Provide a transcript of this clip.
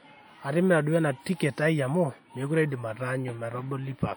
atimira duo ena duo ticket ai amu mekure aidim ataanyu metoboli park